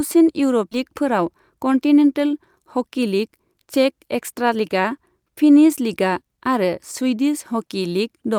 गोजौसिन इउर'पनि लीगफोराव कन्टिनेन्टेल हकी लीग, चेक एक्सट्रालिगा, फिनिश लिगा आरो स्वीडिश हकी लीग दं।